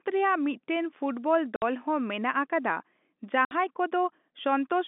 ᱨᱮᱭᱟᱜ ᱢᱤᱫᱴᱮᱱ ᱯᱷᱩᱴᱵᱚᱞ ᱫᱚᱞ ᱦᱚᱸ ᱢᱮᱱᱟᱜ ᱟᱠᱟᱫᱟ ᱡᱟᱦᱟᱸᱭ ᱠᱚᱫᱚ ᱥᱚᱱᱛᱳᱥ